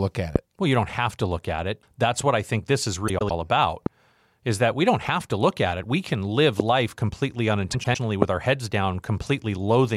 look at it. Well, you don't have to look at it. That's what I think this is really all about is that we don't have to look at it. We can live life completely unintentionally with our heads down, completely loathing